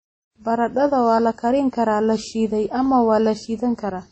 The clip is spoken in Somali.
Baradhada waa la karin karaa, la shiiday ama waa la shiilan karaa.